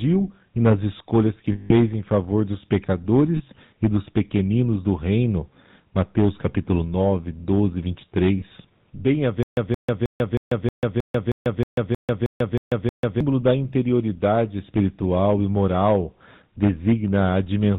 agiu e nas escolhas que fez em favor dos pecadores e dos pequeninos do reino. Mateus capítulo 9, 12, 23. Bem-aventurados símbolo da interioridade espiritual e moral, designa a dimensão